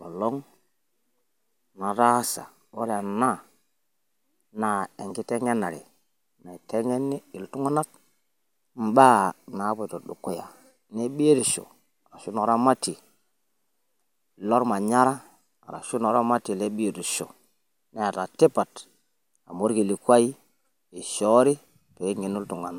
enkolong' natasa wore ena naa enkiteng'enare naiteng'eni iltunganak mbaa napoito dukuya nebiotisho arashu noramatie lolmanyara arashu oramatie netaa tipat amu olkilikuai oishori pengenu iltunganak